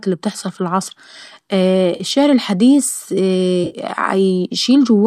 اللي عتحصل في العصر. الشعر الحديث عيشيل جواه